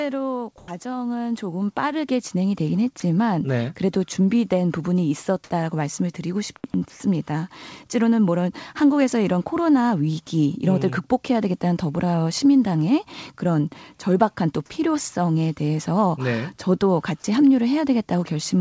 실제로 과정은 조금 빠르게 진행이 되긴 했지만 네. 그래도 준비된 부분이 있었다라고 말씀을 드리고 싶습니다. 실제로는 뭐런 한국에서 이런 코로나 위기 이런 것들 음. 극복해야 되겠다는 더불어 시민당의 그런 절박한 또 필요성에 대해서 네. 저도 같이 합류를 해야 되겠다고 결심을